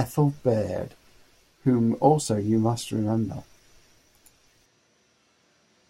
Ethel Baird, whom also you must remember.